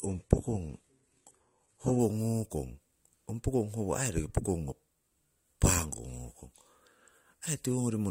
ong pokong howo ngokong, ong pokong howo aii roki pokong ngo pangoko ngokong. Aii tiwongori